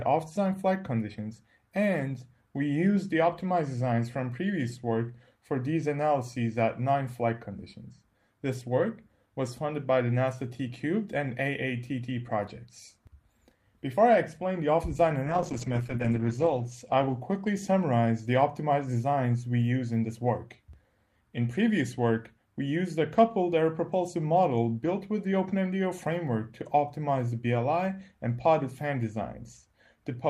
off-design flight conditions, and we use the optimized designs from previous work for these analyses at 9 flight conditions. This work was funded by the NASA T-Cubed and AATT projects. Before I explain the off-design analysis method and the results, I will quickly summarize the optimized designs we use in this work. In previous work, we used a coupled aeropropulsive model built with the OpenMDAO framework to optimize the BLI and podded fan designs. The